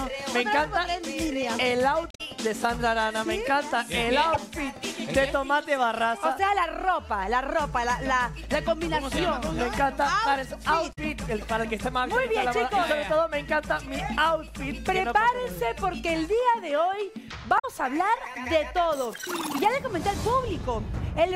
Me encanta el outfit de Sandra Arana, me encanta el outfit de tomate barraza. O sea, la ropa, la ropa, la, la, la combinación. Me encanta para el outfit, el- para el que esté más Muy bien, sobre todo me encanta mi outfit. Prepárense porque el día de hoy vamos a hablar de todo. Y ya le comenté al público, el